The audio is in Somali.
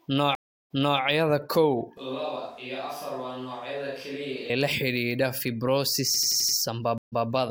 Noocyada kow, lawa iyo afar waa noocyada kaliya ee la xidhiidha fibrosis sambabada.